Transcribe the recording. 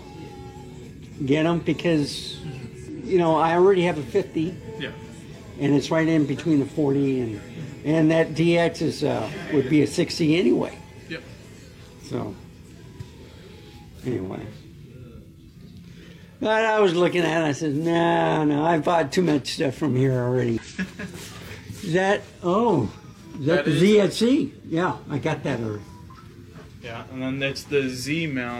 get them because you know, I already have a 50. Yeah. And it's right in between the 40 and and that DX is uh, would be a 60 anyway. Yep. So anyway. But I was looking at it, I said, no, nah, no, I bought too much stuff from here already. that, oh, is that, that the ZSC? Yeah, I got that already. Yeah, and then that's the Z mount,